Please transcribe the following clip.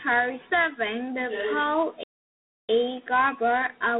receiving the Paul E. Garber